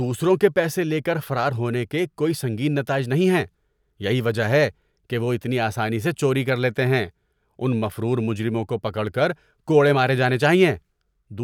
دوسروں کے پیسے لے کر فرار ہونے کے کوئی سنگین نتائج نہیں ہیں۔ یہی وجہ ہے کہ وہ اتنی آسانی سے چوری کر لیتے ہیں۔ ان مفرور مجرموں کو پکڑ کر کوڑے مارے جانے چاہئیں۔